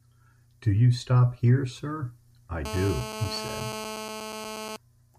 ‘Do you stop here, sir?’ ‘I do,’ he said.